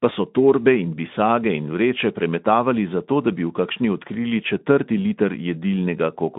Pa so torbe in bisage in vreče premetavali zato, da bi v kakšni odkrili četrti liter jedilnega